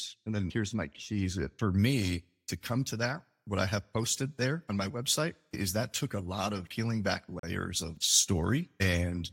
and then here's my keys. For me to come to that what I have posted there on my website is that took a lot of peeling back layers of story and